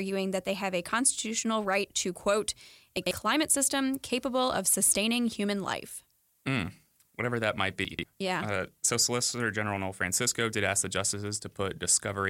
arguing that they have a constitutional right to, quote, a climate system capable of sustaining human life. Mm, whatever that might be. Yeah. Uh, so, Solicitor General Noel Francisco did ask the justices to put discovery